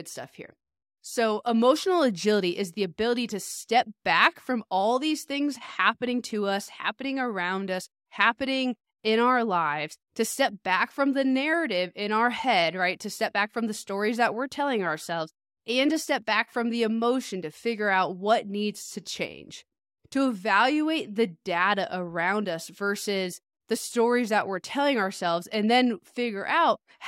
stuff here. So, emotional agility is the ability to step back from all these things happening to us, happening around us, happening in our lives, to step back from the narrative in our head, right? To step back from the stories that we're telling ourselves and to step back from the emotion to figure out what needs to change, to evaluate the data around us versus the stories that we're telling ourselves, and then figure out